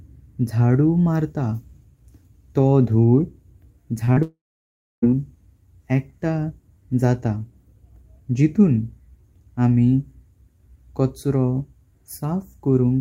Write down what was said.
झाडू मारता तो धूळ झाडवाक एकटा जात। जिथून आणि कचरा साफ करुंक